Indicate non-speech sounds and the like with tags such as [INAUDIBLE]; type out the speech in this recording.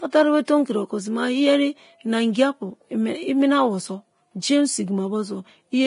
tatari be̠ tomikiri okosima-a iyeri ina ingiapu [HESITATION] i̠ mma-bo so. jein sigimabo so i̠